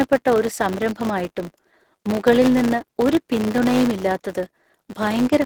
ഒരു സംരംഭമായിട്ടും മുകളിൽ നിന്ന് ഒരു പിന്തുണയും ഇല്ലാത്തത് ഭയങ്കര